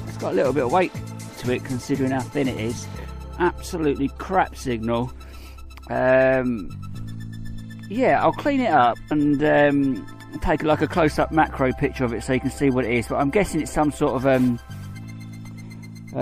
It's got a little bit of weight to it considering how thin it is. Absolutely crap signal. Um, yeah, I'll clean it up and um, take like a close-up macro picture of it so you can see what it is. But I'm guessing it's some sort of um,